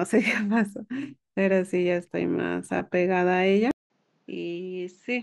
sé qué pasó. Pero sí, ya estoy más apegada a ella y sí.